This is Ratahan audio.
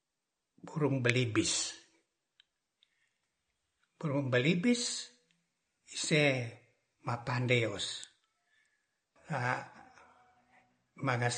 nurung belibis. burung belibis ise mapandeos manase